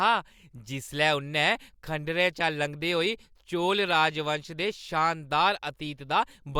हा जिसलै उʼन्नै खंडरें चा लंघदे होई चोल राजवंश दे शानदार अतीत दा